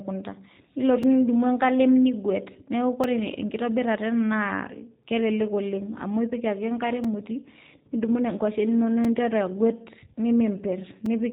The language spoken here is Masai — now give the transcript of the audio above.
mukunda nilotu nidumu enkalem nigwet. Neeku kore enkitobirata ena naa kelelek oleng' amu ipik ake enkare emoti nidumu ng'washen inonok ninteru agwet nemimper nipik